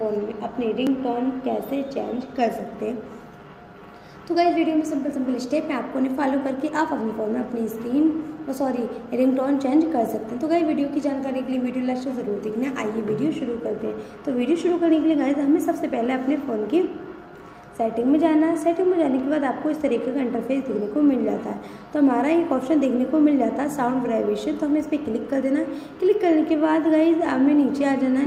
phone में अपनी ring tone कैसे चेंज कर सकते हैं तो गाइज वीडियो में सिंपल सिंपल स्टेप है आपको उन्हें फॉलो करके आप अपने फ़ोन में अपनी स्क्रीन और सॉरी रिंग टोन चेंज कर सकते हैं तो गाइज वीडियो की जानकारी के लिए वीडियो लास्ट ज़रूर देखना आइए वीडियो शुरू करते हैं तो वीडियो शुरू करने के लिए गाइज हमें सबसे पहले अपने फ़ोन की सेटिंग में जाना है सेटिंग में जाने के बाद आपको इस तरीके का इंटरफेस देखने को मिल जाता है तो हमारा एक ऑप्शन देखने को मिल जाता है साउंड ग्रेविएशन तो हमें इस पर क्लिक कर देना क्लिक करने के बाद गाइज हमें नीचे आ जाना